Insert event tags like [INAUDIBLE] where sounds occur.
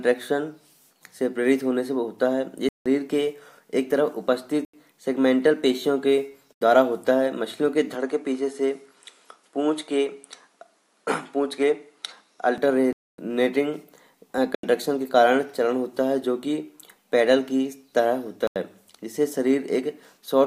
contraction से प्रेरित होने से होता है ये शरीर के एक तरफ उपस्थित सेगमेंटल पेशियों के द्वारा होता है मछलियों के धड़ के पीछे से पूंछ के [CLEARS THROAT] पूंछ के अल्टरनेटिंग कंट्रक्शन के कारण चलन होता है जो कि पैडल की तरह होता है इससे शरीर एक शॉर्ट